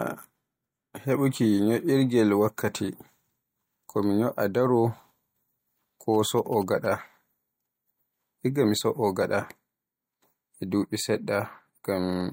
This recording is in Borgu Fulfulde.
heɓuki nyo'irge wakkati, ko mi nyo'a daaro ko so'o gaɗa. Igga mi so'o gaɗa e duɓi seɗɗa. Ngam